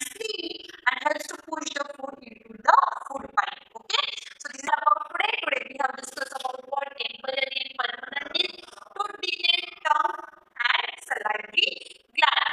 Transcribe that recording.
slimy and helps to push the food into the food pipe. Okay. So this about today. Today we have discussed about what temporary and permanent is, tooth decay, tongue and salivary gland.